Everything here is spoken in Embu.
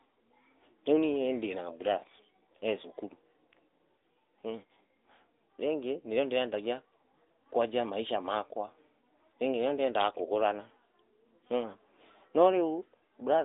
Riu nie ndina brother eeh cukuru, mmh ringi nirio ndirendaga kwanjia Maisha makwa, ringi nirio ndirendaga kugurana niwona! No riu brother